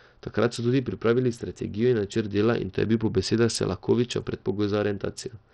Takrat so tudi pripravili strategijo in načrt dela in to je bil po besedah Selakovića predpogoj za aretacijo.